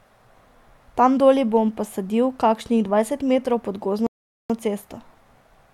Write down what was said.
Tam doli bom posadil, kakšnih dvajset metrov pod gozdno cesto.